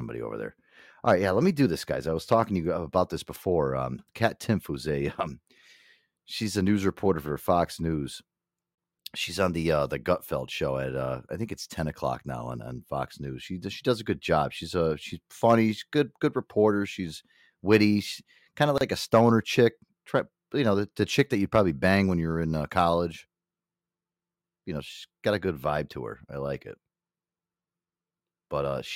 somebody over there. All right, yeah, let me do this, guys. I was talking to you about this before. Um, Kat Timpf, who's a um, she's a news reporter for Fox News. She's on the uh, the Gutfeld show at uh, I think it's ten o'clock now on, on Fox News. She does, she does a good job. She's a uh, she's funny. She's good good reporter. She's witty. She's kind of like a stoner chick. Try, you know, the, the chick that you'd probably bang when you were in uh, college. You know, she's got a good vibe to her. I like it. But uh,